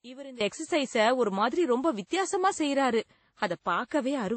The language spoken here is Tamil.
இவர் இந்த எக்சசைஸ்ச ஒரு மாதிரி ரொம்ப வித்தியாசமா செய்யறாரு, அதப் பாக்கவே